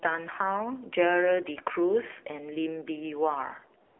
Tarn How Gerald De Cruz and Lee Bee Wah